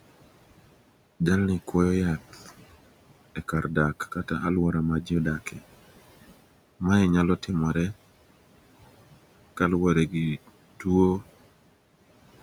jalni kuoyo yath e kar dak kata aluora ma ji odake, mae nyalo timore kaluore gi tuo